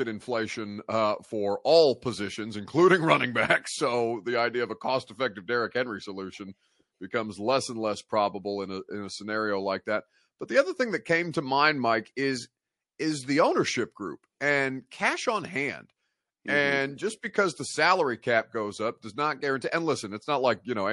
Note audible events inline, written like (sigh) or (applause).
inflation uh, for all positions, including (laughs) running backs. So the idea of a cost-effective Derrick Henry solution becomes less and less probable in a in a scenario like that. But the other thing that came to mind, Mike, is is the ownership group and cash on hand. Mm-hmm. And just because the salary cap goes up does not guarantee. And listen, it's not like you know